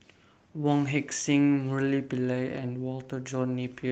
Wong Heck Sing Murali Pillai and Walter John Napier